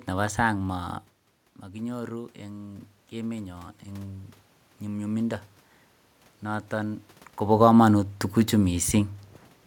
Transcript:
Nebo sang makinyoru en emeniyon nyumnyumindo noton Koba kamanut tuguk chuton mising